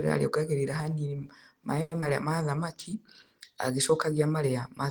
arĩongagĩrĩra hanini, maaĩ marĩa ma thamaki, agĩcokagia marĩa